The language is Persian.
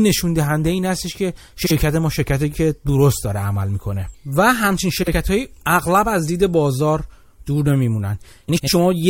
نشون دهنده این هستش که شرکت ما شرکتی که درست داره عمل میکنه و همچین شرکت های اغلب از دید بازار دور نمیمونن یعنی شما یه